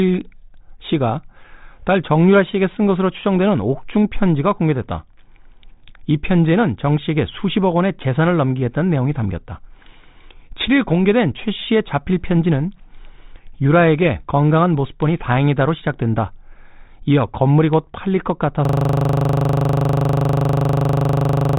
씨가 딸 정유라 씨에게 쓴 것으로 추정되는 옥중 편지가 공개됐다. 이 편지는 정 씨에게 수십억 원의 재산을 넘기겠다는 내용이 담겼다. 7일 공개된 최 씨의 자필 편지는 유라에게 건강한 모습 보니 다행이다로 시작된다. 이어 건물이 곧 팔릴 것 같아서